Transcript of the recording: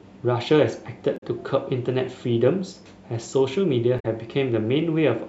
Russia has acted to curb internet freedoms as social media have became the main way of